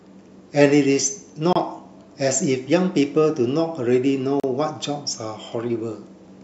and it is not as if young people do not already know what jobs are horrible